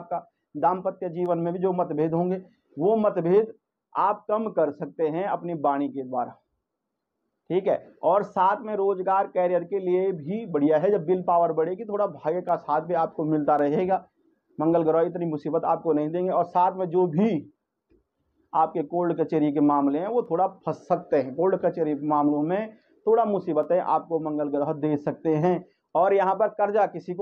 आपका दाम्पत्य जीवन में भी जो मतभेद होंगे वो मतभेद आप कम कर सकते हैं अपनी वाणी के द्वारा ठीक है और साथ में रोजगार कैरियर के लिए भी बढ़िया है जब बिल पावर बढ़ेगी थोड़ा भाग्य का साथ भी आपको मिलता रहेगा मंगल ग्रह इतनी मुसीबत आपको नहीं देंगे और साथ में जो भी आपके कोल्ड कचहरी के मामले हैं वो थोड़ा फंस सकते हैं कोल्ड कचहरी मामलों में थोड़ा मुसीबतें आपको मंगल ग्रह दे सकते हैं और यहाँ पर कर्जा किसी को